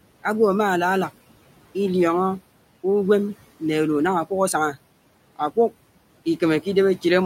ágwò ámá lálák idióngó ùwém né élù nághá ákùk ágwò ámá lálák idióngó ùwém né élù nághá ákùk ásáñá ákùk ikèmèkè